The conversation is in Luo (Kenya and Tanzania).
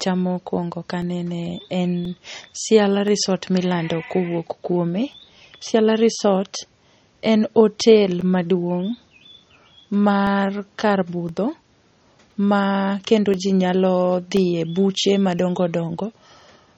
mokwongo kanene en Ciala resort milando kowuok kuome. Ciala resort en hotel maduong' mar kar budho ma kendo ji nyalo dhi e buche madongo dongo